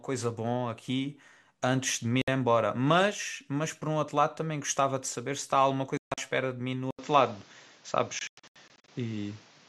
coisa bom aqui antes de me embora. Mas, mas por um outro lado, também gostava de saber se está alguma coisa à espera de mim no outro lado, sabes? E